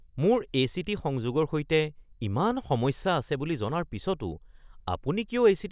মোৰ এ.চি.টি. সংযোগৰ সৈতে ইমান সমস্যা আছে বুলি জনাৰ পিছতো আপুনি কিয় এ.চি.টি.